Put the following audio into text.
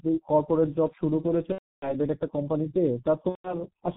corporate job শুরু করেছো private একটা কোম্পানিতে তা আসলে